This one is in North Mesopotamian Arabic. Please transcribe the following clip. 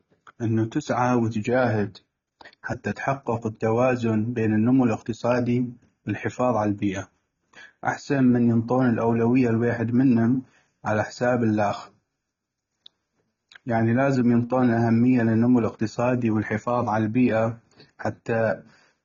انو تسعى وتجاهد حتى تحقيق التوازن بين النمو الاقتصادي والحفاظ عالبيئة ،احسن من ينطون الأولوية لويحد منم على حساب اللاخ، يعني لازم ينطون الأهمية للنمو الاقتصادي والحفاظ عالبيئة حتى